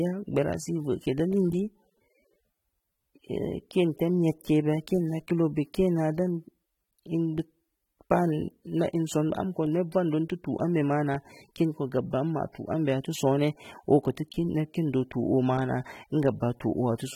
ya, gbera sii veuke daa liin di, ken tem nyedke beya, ken hakilo beh, kena dan in beud pan'n nda in son beud, amko nda neb vando nteu tuu ambe beud manaa, ken ko gab yaa, nma tuu ambe ya teu soneh, oo ko teu neb kendo ytuu oo maa naah, ngab ya tuu oo aah teu